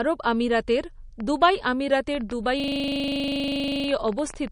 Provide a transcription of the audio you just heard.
আরব আমিরাতের, দুবাই আমিরাতের দুবাইয়ে অবস্থিত